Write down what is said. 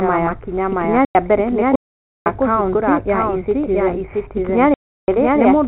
makinya maya; ikinya rĩa mbere nĩ nĩ akaunti ya E-Citizen , ikinya kerĩ nĩ mũndũ